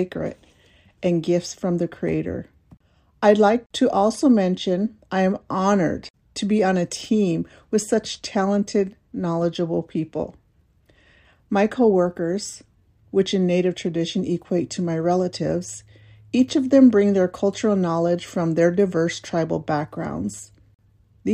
sacred and gifts from the Creator. I'd like to also mention I am honored to be on a team with such talented, knowledgeable people. My co-workers which in Native tradition equate to my relatives, each of them bring their cultural knowledge from their diverse tribal backgrounds. These